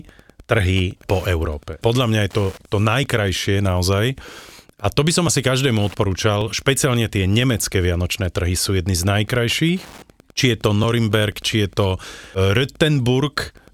trhy po Európe. Podľa mňa je to to najkrajšie naozaj. A to by som asi každému odporúčal, špeciálne tie nemecké vianočné trhy sú jedny z najkrajších. Či je to Norimberg, či je to e, Röttenburg,